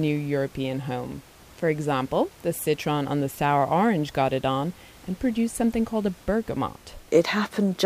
new European home. For example, the citron on the sour orange got it on and produced something called a bergamot. It happened